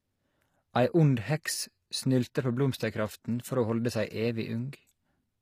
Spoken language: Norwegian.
Ei ond heks snylter på blomsterkraften for å holde seg evig ung.